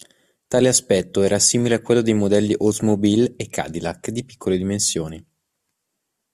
Tale aspetto era simile a quello dei modelli Oldsmobile e Cadillac di piccole dimensioni.